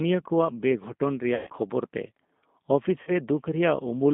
ᱠᱟᱹᱢᱤᱭᱟᱹ ᱠᱚᱣᱟᱜ ᱵᱮᱜᱷᱚᱴᱚᱱ ᱨᱮᱭᱟᱜ ᱠᱷᱚᱵᱚᱨᱛᱮ ᱟᱯᱷᱤᱥ ᱨᱮ ᱫᱩᱠᱷ ᱨᱮᱭᱟᱜ ᱩᱢᱩᱞ